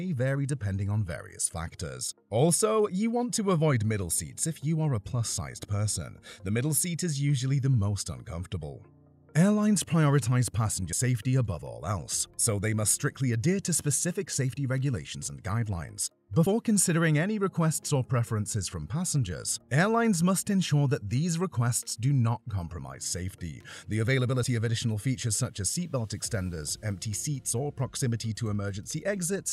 vary depending on various factors. Also, you want to avoid middle seats if you are a plus-sized person. The middle seat is usually the most uncomfortable. Airlines prioritize passenger safety above all else, so they must strictly adhere to specific safety regulations and guidelines. Before considering any requests or preferences from passengers, airlines must ensure that these requests do not compromise safety. The availability of additional features such as seatbelt extenders, empty seats, or proximity to emergency exits